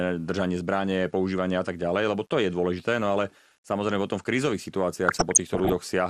držanie zbranie, používanie a tak ďalej, lebo to je dôležité, no ale samozrejme potom v krízových situáciách sa po týchto ľuďoch siaha.